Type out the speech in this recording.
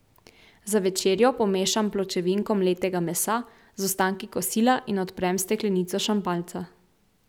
Za večerjo pomešam pločevinko mletega mesa z ostanki kosila in odprem steklenico šampanjca.